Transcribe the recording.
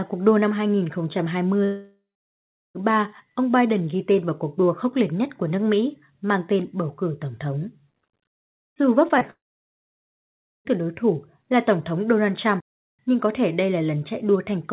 cuộc đua năm 2020 ba ông Biden ghi tên vào cuộc đua khốc liệt nhất của nước Mỹ mang tên bầu cử tổng thống. Dù vấp phải khó đối thủ là Tổng thống Donald Trump, nhưng có thể đây là lần chạy đua thành công